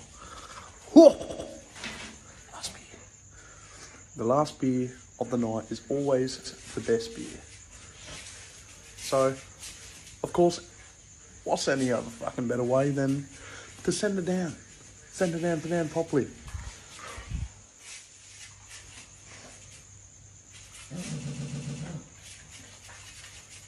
Last beer. The last beer of the night is always the best beer. So, of course, what's any other fucking better way than to send it down? Send it down properly.